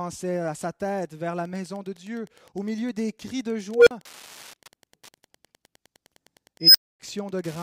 m'avançais à sa tête vers la maison de Dieu au milieu des cris de joie actions de